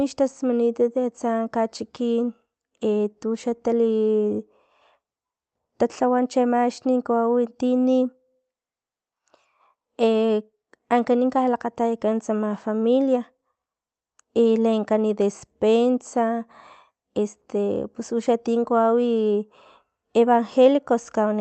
xtasmanitat atsa kachikin tuxa talhawa chiama axni kawawi tini, ankan kalakgatayakan tsama familia, i lenkan despensa, este pus uxan tin kawawi evengelicos kawakikan